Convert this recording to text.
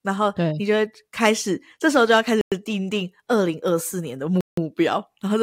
然后你就会开始，这时候就要开始定定二零二四年的目标，然后这